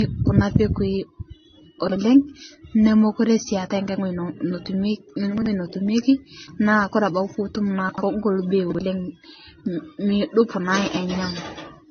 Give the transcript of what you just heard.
kuna pekui oleng' nomokure sii eatai ng'ai ng'oji , ng'oji notumekii naa kore abaki tinitum naa kogol bei oleng' mudup naa ainyegu.